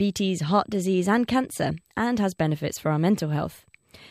diabetes, heart disease, and cancer, and has benefits for our mental health.